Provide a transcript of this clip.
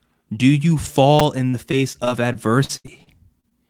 Do you fall in the face of adversity?